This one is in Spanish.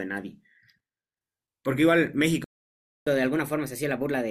de nadie. Porque igual México de alguna forma se hacía la burla de